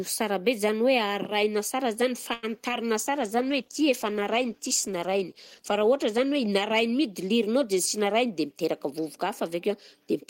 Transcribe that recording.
sara be, zany hoe arahina sara zany, fantarina sara zany hoe ity efa narahina ity sy narahina, fa raha ohatra zany hoe i narahina mi dilirinao dia sy narahina miteraka vovoka hafa avy akeo, dia